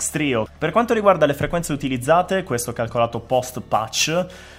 X Trio. Per quanto riguarda le frequenze utilizzate, questo calcolato post patch,